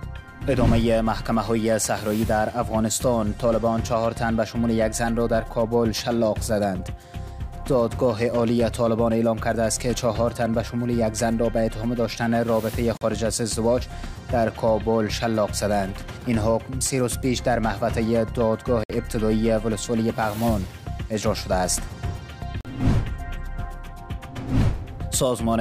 ادامه محکمه های صحرایی در افغانستان طالبان چهار تن به شمول یک زن را در کابل شلاق زدند دادگاه عالی طالبان اعلام کرده است که چهار تن به شمول یک زن را به اتهام داشتن رابطه خارج از ازدواج در کابل شلاق زدند این حکم سی روز پیش در محوطه دادگاه ابتدایی ولسوالی پغمان اجرا شده است سازمان